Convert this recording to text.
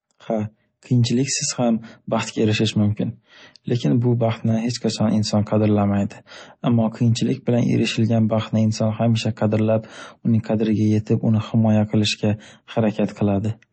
Ha, qiyinchiliksiz ham baxtga erishish mumkin. Lekin bu baxtni hech qachon inson qadrlamaydi. Ammo qiyinchilik bilan erishilgan baxtni inson hamisha qadrlab, uni qadriga yetib, uni himoya qilishga harakat qiladi.